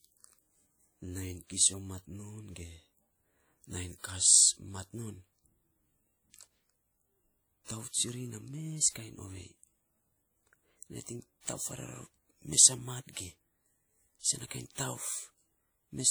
Nainy kiso mat non ge kiso mat non, tauf tsuri na meskain ovei. Nating tauf fa rei ror mes a mat ge sen na kind tauf mes